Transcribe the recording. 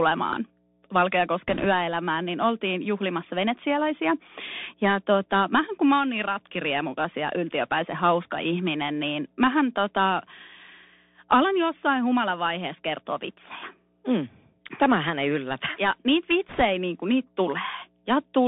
tulemaan Valkeakosken yöelämään, niin oltiin juhlimassa venetsialaisia. Ja tota, mähän kun mä oon niin ratkiriemukas ja yltiöpäisen hauska ihminen, niin mähän tota, alan jossain vaiheessa kertoa vitsejä. Mm. Tämähän ei yllätä. Ja niitä vitsejä, niin kuin, niitä tulee. Ja